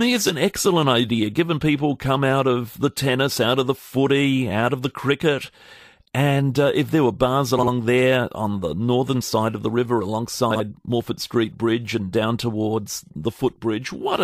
me is an excellent idea, given people come out of the tennis, out of the footy, out of the cricket. And uh, if there were bars along there on the northern side of the river, alongside Morphett Street Bridge and down towards the footbridge, what